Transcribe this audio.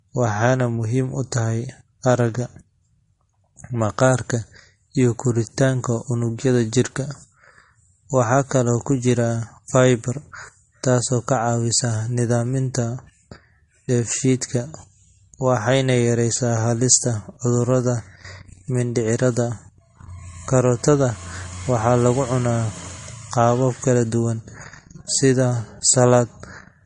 waxaana muhiim u tahay aragga, maqaarka, iyo koritaanka unugyada jirka. Waxaa kaloo ku jira fiber, taasoo ka caawisa nidaaminta dheefshiidka waxayna yareysaa halista cudurrada mindhicirrada. Karootada waxaa lagu cunaa qaabab kala duwan sida salad,